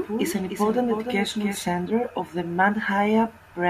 is an important educational centre of the Madhya